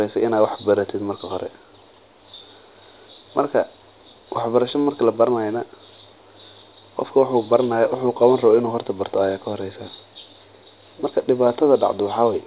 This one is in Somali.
horeysa inaad barato horta qofka wuxuu qaban rabo inuu barto waye